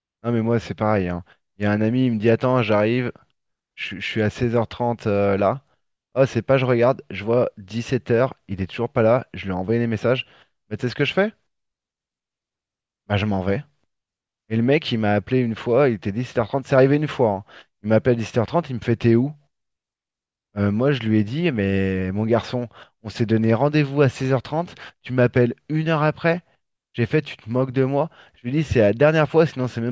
Non, mais moi, c'est pareil, hein. Il y a un ami, il me dit, attends, j'arrive, je, je suis à seize heures trente euh, là. Oh, c'est pas, je regarde, je vois dix-sept heures, il est toujours pas là, je lui ai envoyé des messages. Bah, tu sais ce que je fais? Bah, je m'en vais. Et le mec, il m'a appelé une fois, il était 17 heures trente, c'est arrivé une fois. hein. Il m'appelle 17 heures trente, il me fait, t'es où? Euh, moi, je lui ai dit, mais mon garçon, on s'est donné rendez-vous à 16h30, tu m'appelles une heure après, j'ai fait, tu te moques de moi. Je lui ai dit, c'est la dernière fois, sinon c'est même